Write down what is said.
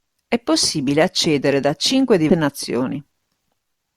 È possibile accedere da cinque nazioni.